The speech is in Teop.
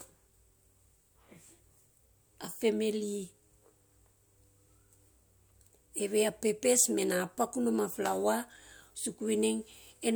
family. Eve a pepesmena pakunom a flawa suku venei ena